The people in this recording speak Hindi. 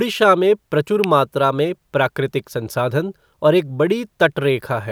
ओडिशा में प्रचुर मात्रा में प्राकृतिक संसाधन और एक बड़ी तटरेखा